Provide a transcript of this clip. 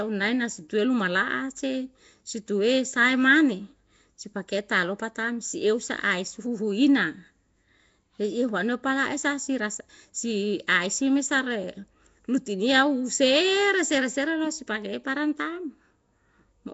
umnaina umala'a si tue sai mane si pake talopa tan si ue sa'ae suhuhu hina eheu wano pala esasi rasa si aesimi sar lutiliao sere seret losapake parang tang ma